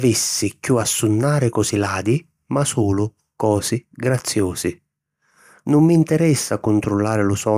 avissi chiù a sunnari cosi ladi ma sulu cosi graziusi. Nun m'interessa cuntrullari lu sonnu